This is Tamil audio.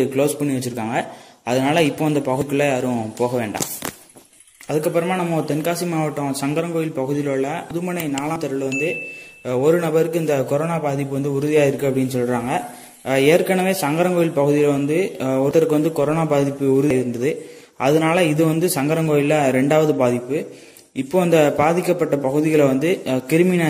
க்ளோஸ் பண்ணி வச்சுருக்காங்க அதனால் இப்போ அந்த பகுதிக்குள்ளே யாரும் போக வேண்டாம் அதுக்கப்புறமா நம்ம தென்காசி மாவட்டம் சங்கரங்கோயில் பகுதியில் உள்ள புதுமனை நாலாம் தெருவில் வந்து ஒரு நபருக்கு இந்த கொரோனா பாதிப்பு வந்து உறுதியாக இருக்குது அப்படின்னு சொல்கிறாங்க ஏற்கனவே சங்கரங்கோயில் பகுதியில் வந்து ஒருத்தருக்கு வந்து கொரோனா பாதிப்பு உறுதியாக இருந்தது அதனால இது வந்து சங்கரங்கோயிலில் ரெண்டாவது பாதிப்பு இப்போ அந்த பாதிக்கப்பட்ட பகுதிகளை வந்து கிருமி